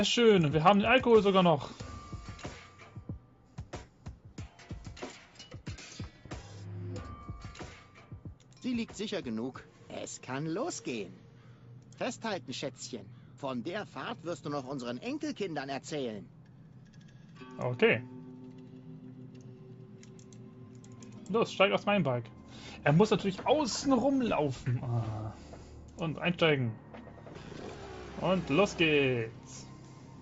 schön, wir haben den Alkohol sogar noch. liegt sicher genug. Es kann losgehen. Festhalten, Schätzchen. Von der Fahrt wirst du noch unseren Enkelkindern erzählen. Okay. Los, steig aus meinem Bike. Er muss natürlich außen rumlaufen. Ah. Und einsteigen. Und los geht's.